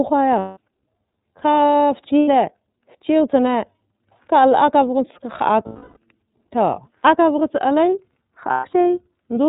tughaya kafcila, facila ci beai akava tu tu zine bka hadka, to akvagha a bla hadka ci, njuru